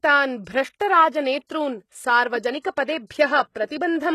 एतान् भ्रष्टराजनेतॄन् सार्वजनिकपदेभ्यः प्रतिबन्धं